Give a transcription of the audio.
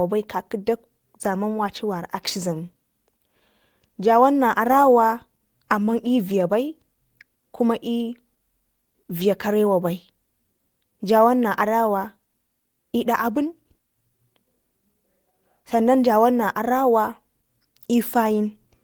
ba i kaƙi dak zaman waci wara akshi dlamu jawana na arawa amman i'viyya bai kuma i'viyya karewa bai je wana na arawa i'da aɓun sannan ja wana na arawa i'fayin